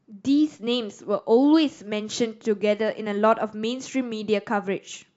these names were always mentioned together in a lot of mainstream media coverage